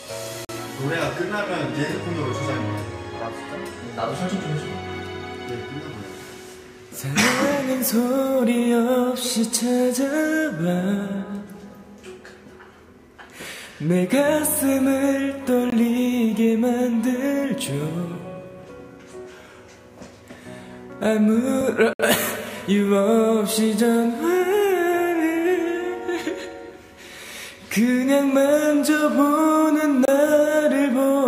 노래가 끝나면 이제 핸드폰으로 저아진 아, 나도 설정 좀 해줘 네, 사랑은 소리 없이 찾아와 내 가슴을 떨리게 만들죠 아무런 이유 없이 전화를 그냥 만져보는 나를